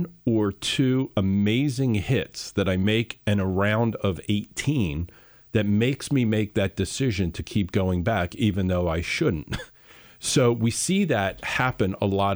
or two amazing hits that I make in a round of 18 that makes me make that decision to keep going back, even though I shouldn't. So we see that happen a lot